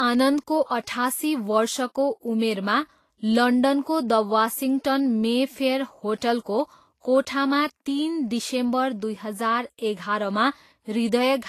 आनन्दको अठासी वर्षको उमेरमा लन्डनको द वासिङ्गटन मेफेयर होटलको कोठामा तिन डिसेम्बर दुई हजार एगाह्रमा हृदयाघातका